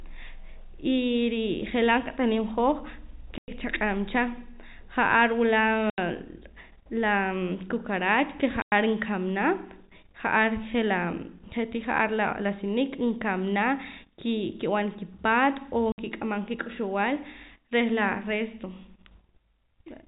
y je'laa t'aliim hoj ke chaq'ab' cha ja'ar wula la laa kukarach ke ja'ar nkamana ja'ar je' laa je'tii ja'ar la sinik nkamana ki kib'an kipaat o kik'amam ka kik'uxb'al reh la resto